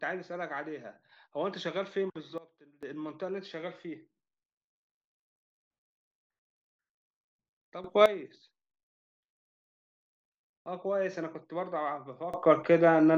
عايز اسالك عليها هو انت شغال فين بالظبط المنطقه اللي انت شغال فيها طب كويس اه كويس انا كنت برضه ع- بفكر كده ان